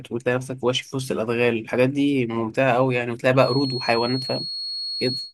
وتلاقي نفسك ماشي في وسط الادغال الحاجات دي ممتعه قوي يعني وتلاقي بقى قرود وحيوانات فاهم كده